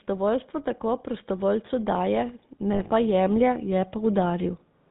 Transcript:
Prostovoljstvo tako prostovoljcu daje, pa jemlje, je poudaril.